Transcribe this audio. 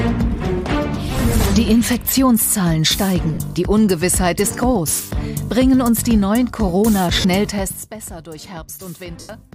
Die Infektionszahlen steigen, die Ungewissheit ist groß. Bringen uns die neuen Corona-Schnelltests besser durch Herbst und Winter?